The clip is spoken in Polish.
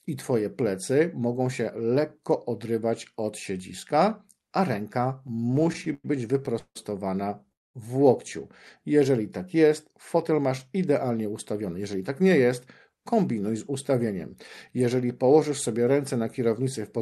i Twoje plecy mogą się lekko odrywać od siedziska a ręka musi być wyprostowana w łokciu. Jeżeli tak jest, fotel masz idealnie ustawiony. Jeżeli tak nie jest, kombinuj z ustawieniem. Jeżeli położysz sobie ręce na kierownicy w